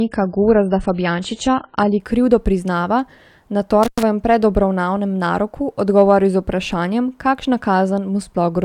Gorazda Fabjančiča, ali krivdo priznava, na torkovem predobravnavnem naroku odgovoril z vprašanjem, kakšna kazen mu sploh